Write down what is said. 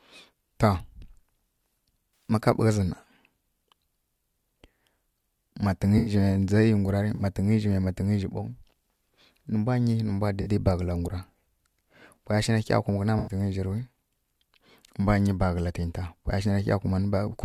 to ma ka ɓughazǝna matǝngyiji matǝngyiji me ndza i ngurari matǝngyiji me matǝngyiji ɓo nǝmbwa nyirǝ nǝ mbwa dǝdirǝ ba kǝla ngwura pwaya shǝne ɦya kumǝ ghǝna matǝngyijirui nǝ mbwa nyi ba kǝla tinta pwaya shi narǝ hya kum